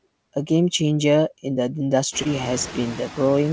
A game changer in the industry has been the growing